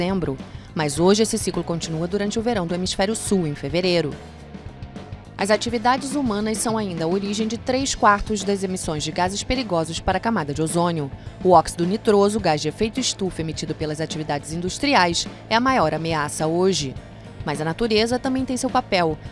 dezembro, mas hoje esse ciclo continua durante o verão do hemisfério sul, em fevereiro. As atividades humanas são ainda a origem de 3 quartos das emissões de gases perigosos para a camada de ozônio. O óxido nitroso, gás de efeito estufa emitido pelas atividades industriais, é a maior ameaça hoje. Mas a natureza também tem seu papel.